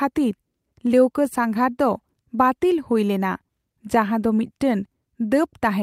ᱠᱷᱟᱹᱛᱤᱨ ᱞᱟᱹᱣᱠᱟᱹ ᱥᱟᱸᱜᱷᱟᱨ ᱫᱚ ᱵᱟᱹᱛᱤᱞ ᱦᱩᱭ ᱞᱮᱱᱟ, ᱡᱟᱦᱟᱸ ᱫᱚ ᱢᱤᱫᱴᱟᱝ ᱫᱟᱹᱵᱽ ᱛᱟᱦᱮᱸ